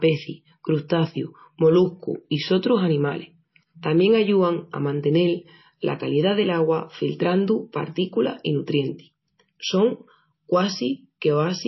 pecis, crustacius, moluscus i sotrus animalis. Tamién ayúan a mantenel la calidá del'augua filtrandu partículas i nutrientis. Son quasi que oasis